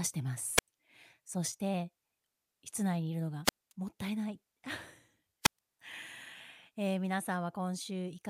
してます。そして、室内にいるのがもったいない。えー、皆さんは今週いか